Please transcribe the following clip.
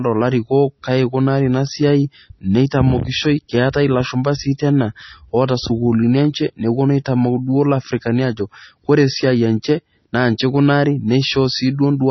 ade larikoko, kaji ikunari ina siai, meitamokishoi. keetae ilashumpa sii laijo ena, oota sukuuluni enye. nepuonu aitamok isukuuluni ajo ore esiai enche naaji ikunari. neishooyo siduo